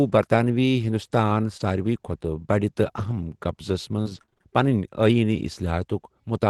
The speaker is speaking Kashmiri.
برطانوی ہندوستان ساروے کھۅتہٕ بڑِ تہٕ أہم قبضس منٛز پنٕنۍ آینی اِصطلاحات ہُک مُطالعہ